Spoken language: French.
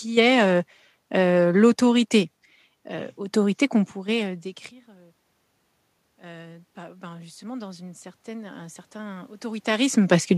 qui est l'autorité. autorité qu'on pourrait décrire euh, bah, ben, justement dans un certain autoritarisme, parce que